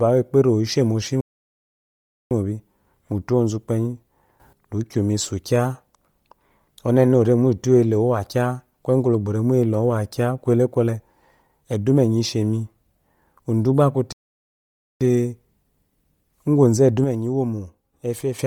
uwokperewo ishe moshii mobi mutu wo zukpenyi hikyo mesu kya ɔnene ore mele owakya kwinyi kwɔnyi okperemntu wele ogba owa kya koyilekwole edume enyi ishemi udugba akute goze gba edumɔ enyi iwomo efefya